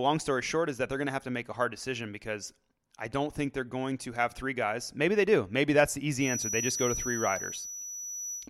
long story short is that they're going to have to make a hard decision because I don't think they're going to have three guys. Maybe they do. Maybe that's the easy answer. They just go to three riders.